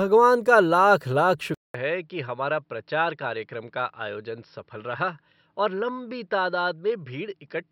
भगवान का लाख लाख शुक्र है कि हमारा प्रचार कार्यक्रम का आयोजन सफल रहा और लम्बी तादाद में भीड़ इकट्ठी